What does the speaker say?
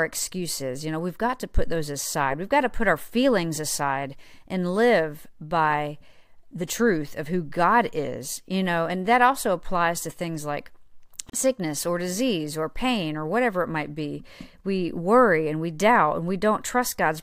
excuses, you know, we've got to put those aside. We've got to put our feelings aside and live by the truth of who God is, you know, and that also applies to things like sickness or disease or pain or whatever it might be. We worry and we doubt and we don't trust God's